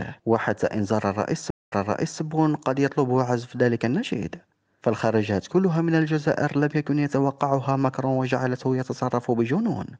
وحتى إن زار الرئيس تبون قد يطلب عزف ذلك النشيد فالخرجات كلها من الجزائر لم يكن يتوقعها ماكرون وجعلته يتصرف بجنون